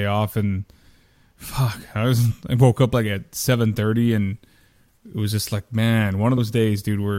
off. And fuck, I was I woke up like at seven thirty, and it was just like man, one of those days, dude, We're